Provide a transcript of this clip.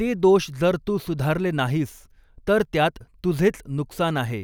ते दोष जर तू सुधारले नाहीस तर त्यात तुझेच नुकसान आहे.